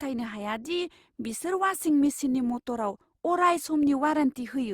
फोथायनो हाया दि बिसोर वाशिं मेसिननि मटराव अराय समनि वारेन्टि होयो!